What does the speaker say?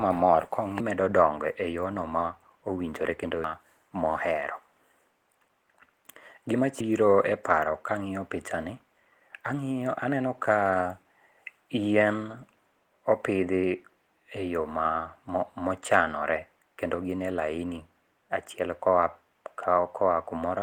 mor e yono ma owinjore kendo mohero, gimabiro e para kang'iyo pichani, ang'iyo aneno ka yien opithi e yo ma mochanore kendo ginie laini achiel ka oya kuomoro